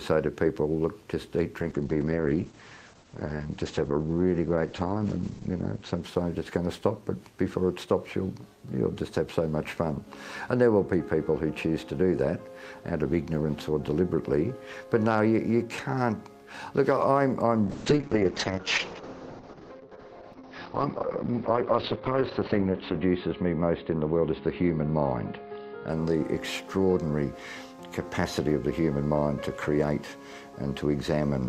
say to people, look, just eat, drink and be merry and just have a really great time. And you know, sometimes it's going to stop, but before it stops, you'll you'll just have so much fun. And there will be people who choose to do that out of ignorance or deliberately. But no, you, you can't. Look, I'm I'm deeply attached. I'm, I, I suppose the thing that seduces me most in the world is the human mind and the extraordinary capacity of the human mind to create and to examine.